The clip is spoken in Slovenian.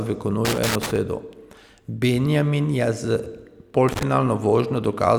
v kanuju enosedu: 'Benjamin je s polfinalno vožnjo dokazal,